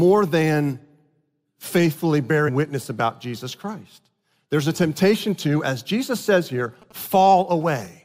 more than faithfully bearing witness about Jesus Christ. There's a temptation to, as Jesus says here, fall away.